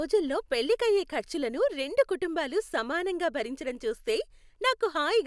రోజుల్లో పెళ్లికయ్యే ఖర్చులను రెండు కుటుంబాలు సమానంగా భరించటం చూస్తే నాకు హాయిగా